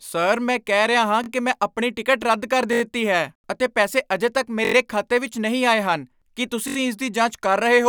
Sir! ਮੈਂ ਕਹਿ ਰਿਹਾ ਹਾਂ ਕਿ ਮੈਂ ਆਪਣੀ ਟਿਕਟ ਰੱਦ ਕਰ ਦਿੱਤੀ ਹੈ ਅਤੇ ਪੈਸੇ ਅਜੇ ਤੱਕ ਮੇਰੇ ਖਾਤੇ ਵਿੱਚ ਨਹੀਂ ਆਏ ਹਨ। ਕੀ ਤੁਸੀਂ ਇਸ ਦੀ ਜਾਂਚ ਕਰ ਰਹੇ